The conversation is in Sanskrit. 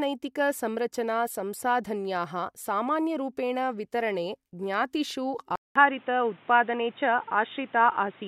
राजनैतिक संरचना संसाधन्याः सामान्यरूपेण वितरणे, ज्ञातिषु आधारित उत्पादने च आश्रिता आसीत्।